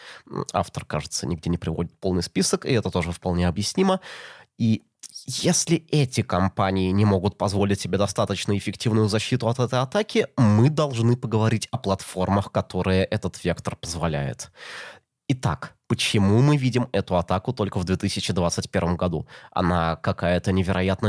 Автор, кажется, нигде не приводит полный список, и это тоже вполне объяснимо. И если эти компании не могут позволить себе достаточно эффективную защиту от этой атаки, мы должны поговорить о платформах, которые этот вектор позволяет. Итак, почему мы видим эту атаку только в 2021 году? Она какая-то невероятно